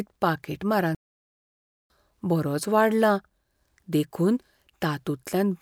पाकिटमारांचो बरोच वाडलां, देखून तांतूंतल्यान